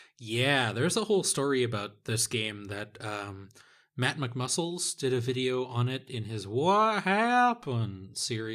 Yeah, there's a whole story about this game that um, Matt McMuscles did a video on it in his What Happened series.